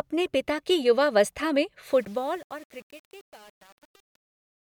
अपने पिता की युवावस्था में फुटबॉल और क्रिकेट के कारनामों की कहानियों